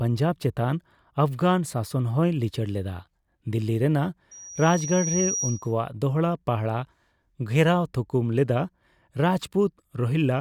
ᱯᱟᱧᱡᱟᱵ ᱪᱮᱛᱟᱱ ᱟᱯᱷᱜᱟᱱ ᱥᱟᱥᱚᱱ ᱦᱚᱸᱭ ᱞᱤᱪᱟᱹᱲ ᱞᱮᱫᱟ, ᱫᱤᱞᱞᱤ ᱨᱮᱱᱟᱜ ᱨᱟᱡᱜᱟᱲ ᱨᱮ ᱩᱱᱠᱩᱣᱟᱜ ᱫᱚᱦᱲᱟᱼᱯᱟᱦᱲᱟ ᱜᱷᱮᱨᱟᱣ ᱛᱷᱩᱠᱩᱢ ᱞᱮᱫᱟ, ᱨᱟᱡᱯᱩᱛ, ᱨᱳᱦᱤᱞᱞᱟ